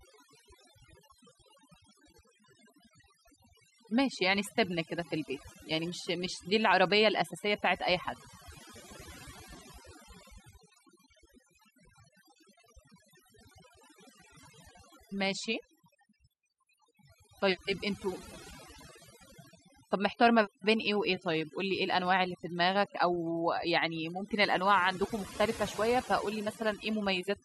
ماشي يعني استبنى كده في البيت يعني مش مش دي العربية الأساسية بتاعت أي حد ماشي طيب انتوا طب محتار ما بين ايه وايه طيب قولي ايه الأنواع اللي في دماغك او يعني ممكن الأنواع عندكم مختلفة شوية فقولي مثلا ايه مميزات